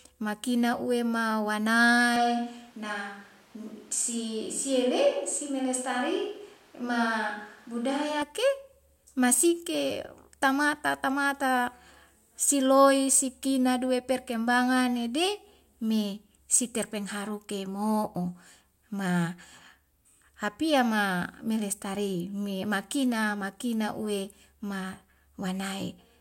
makina uwema wanai na u' si sie le si melestari ma budaya ke masike tamata tamata siloi sikina duwe perkembangan ne de me si terpengharuke mo'o ma hapia ma melestari me makina makina uwe ma wanai